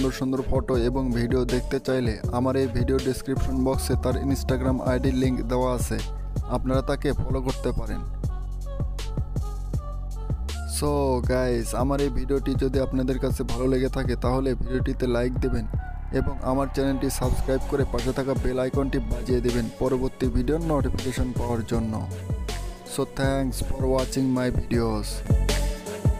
সুন্দর ফটো এবং ভিডিও দেখতে চাইলে আমার এই ভিডিও ডিসক্রিপশন বক্সে তার ইনস্টাগ্রাম আইডির লিঙ্ক দেওয়া আছে আপনারা তাকে ফলো করতে পারেন সো গাইস আমার এই ভিডিওটি যদি আপনাদের কাছে ভালো লেগে থাকে তাহলে ভিডিওটিতে লাইক দেবেন এবং আমার চ্যানেলটি সাবস্ক্রাইব করে পাশে থাকা বেল আইকনটি বাজিয়ে দেবেন পরবর্তী ভিডিওর নোটিফিকেশন পাওয়ার জন্য so thanks for watching my videos